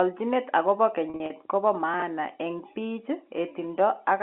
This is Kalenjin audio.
Ngolochinet agobo keneyeek kobo maana en biik hetindo ak